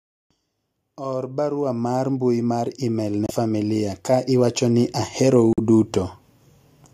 or barua mar mbui mar email ne familia ka iwacho ni ahero u uduto